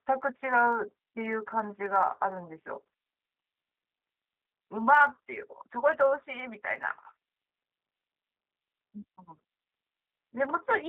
全く違うっていう感じがあるんですよ。うまーっていう、チョコレート美味しいみたいな。うんで、もちろんい